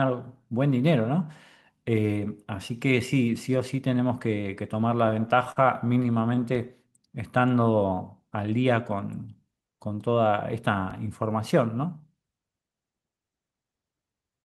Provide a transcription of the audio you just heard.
ganar buen dinero, ¿no? Eh, así que sí, sí o sí tenemos que, que tomar la ventaja mínimamente estando al día con, con toda esta información, ¿no?